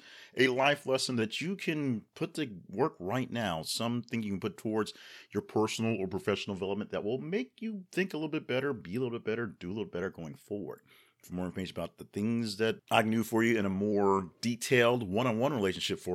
a life lesson that you can put to work right now. Something you can put towards your personal or professional development that will make you think a little bit better, be a little bit better, do a little better going forward. For more information about the things that I can do for you in a more detailed one on one relationship for